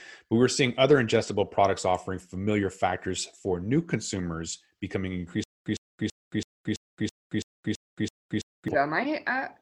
But we were seeing other ingestible products offering familiar factors for new consumers becoming increasingly gum. I uh,